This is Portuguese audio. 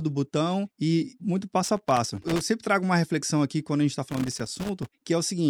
do botão e muito passo a passo. Eu sempre trago uma reflexão aqui quando a gente está falando desse assunto, que é o seguinte: